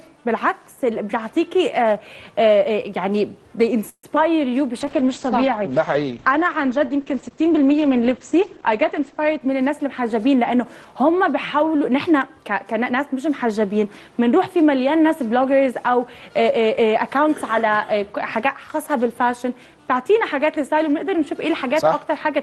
بالعكس بيعطيكي آه، آه، آه، يعني بينسباير يو بشكل مش طبيعي ده حقيقي انا عن جد يمكن 60% من لبسي اي جت انسبايرد من الناس اللي محجبين لانه هم بيحاولوا نحن كناس مش محجبين بنروح في مليان ناس بلوجرز او اكونتس على حاجات خاصه بالفاشن تعطينا حاجات للستايل ونقدر نشوف ايه الحاجات صح. اكتر حاجه